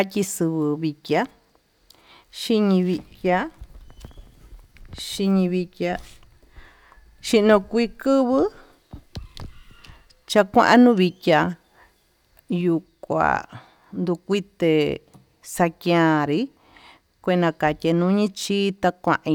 xiu vikiá xhiñivikia xhiñivikia, xhinokui kuvuu chakuan no vikiá yuu kuan yukuité xakuanri kuenakachi ihomichí, ta kuain